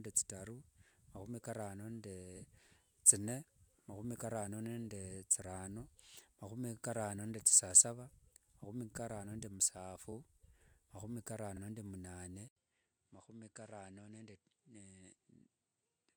nde tsitaru, mahumi karano nde tsine, mahumi karano nde tsirano, mahumi karano nde sasava, mahumi karano nde msafu, mahumi karano nde mnane,